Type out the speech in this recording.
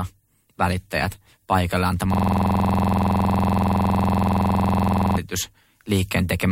välittäjät paikalle antamaan välitysliikkeen tekemään